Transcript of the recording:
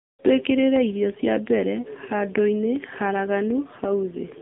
Twĩkĩrĩre irio cia mbere handũ-inĩ haraganu hau thĩ.